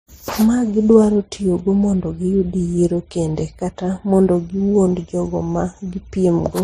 ma gidwaro tiyogo mondo giyud yiero kendo kata mondo giwuond jogo ma gipiemgo.